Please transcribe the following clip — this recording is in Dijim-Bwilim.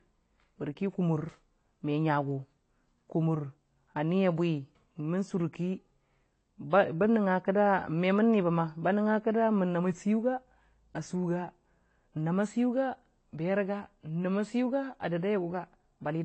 bərki me ngagu kumur a ni a bwi mən sʊre ki bən nangnga ki da mən nam a a seiyu ga nnam seiyu ga a sʊ ga nnama seiyuga a dəddai a a guga bali